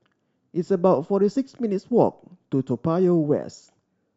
it's about forty six minutes' walk to Toa Payoh West